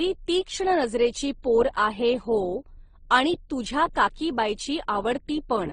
तीक्ष्ण नजरेची पोर आहे होऽऽऽ आणि तुझ्या काकीबायची आवडती पण.